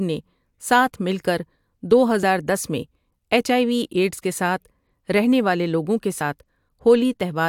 نے ساتھ مل کر دو ہزار دس میں ایچ آئی وی ایڈز کے ساتھ رہنے والے لوگوں کے ساتھ ہولی تہوار